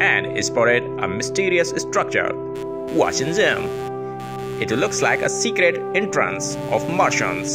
and spotted a mysterious structure. Watch and zoom. It looks like a secret entrance of Martians.